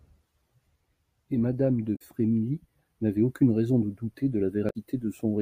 Et madame de Frémilly n'avait aucune raison de douter de la véracité de son